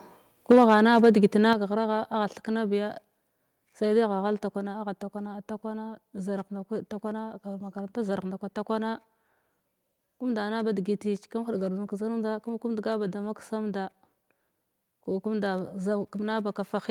kumagha na ba degit nág ghragha agha theknabi agha takwana zarh nda kwi takwa na kegh makaranta zarh nda kwani takwana kemnda na ba degitici kum heɗagar k kum dega ba da makesamnda ma kumnda zan kum na b kafa